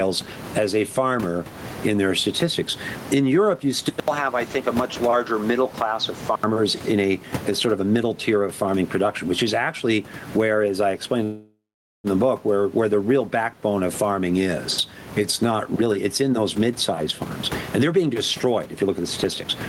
sales as a farmer in their statistics. In Europe, you still have, I think, a much larger middle class of farmers in a, a sort of a middle tier of farming production, which is actually where, as I explain in the book, where, where the real backbone of farming is. It's not really, it's in those mid sized farms. And they're being destroyed if you look at the statistics.